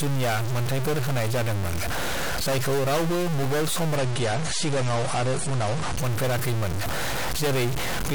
जुनिया मोनथाइफोर होनाय जादोंमोन, जायखौ रावबो मुगल साम्राज्ञीआ सिगाङाव आरो उनाव मोनफेराखैमोन, जेरै